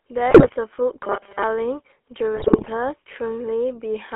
There IS A Food Court Selling Chutney behind